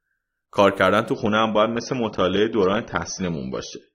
کار کردن تو خونه هم باید مثل مطالعه دوران تحصیلمون باشه